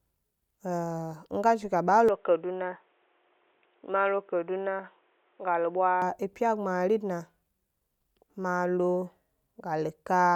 ee nga zhi ga ba lo kaduna, ma lo kaduna ga lo bwa epya gbmari dna, ma lo ga lo ka